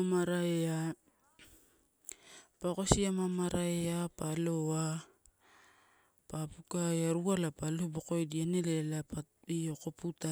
amamaraia pa aloa, pa pukaia, ruala pa alobokoidia, enelela elae pa